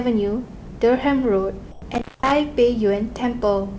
Avenue Durham Road Tai Pei Yuen Temple